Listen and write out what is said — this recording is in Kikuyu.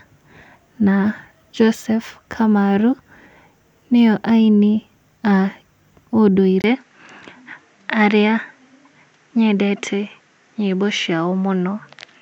na Joseph Kamarũ nĩo aini a ũndũire arĩa nyendete nyĩmbo ciao mũno.